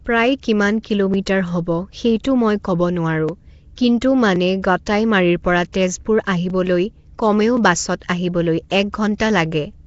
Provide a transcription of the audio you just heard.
প্ৰায় কিমান কিলোমিটাৰ হ'ব সেইটো মই ক'ব নোৱাৰোঁ কিন্তু মানে গটাইমাৰিৰ পৰা তেজপুৰ আহিবলৈই কমেও বাছত আহিবলৈ এক ঘণ্টা লাগে